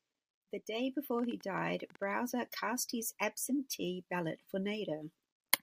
The day before he died, Brower cast his absentee ballot for Nader.